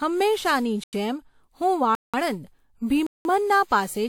હંમેશાંની જેમ હું વાળંદ ભિમન્ના પાસે